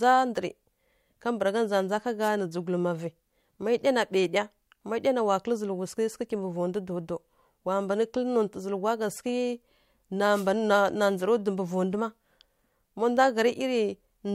ndza ndǝrǝ, kambǝragha nǝ za ndza ka gha nǝ dzǝghuluma vǝ. Má ɗya na wa ɓai ɗya wa kǝlǝ dzǝghuluma sǝghǝ mbǝ vaw ndu daw-daw. Wa mban kǝlǝ nontǝ zǝlǝghwi gha sǝghǝ na mban na ndzara dwi mbǝ vondu ma. Má ndwa gha irǝ